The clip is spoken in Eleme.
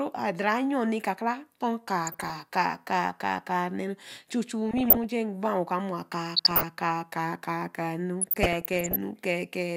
out deri-yoni ka kra ton akaa akaa kaa kaa kaa kaa nee chuchu-a we mmorji ɛbaa oka mo akaa ka ka ka ka ka enu ka ka